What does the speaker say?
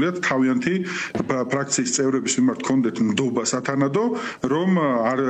თავიანთი ფრაქციის წევრების მიმართ კონდეთ ნდობა სათანადო, რომ არ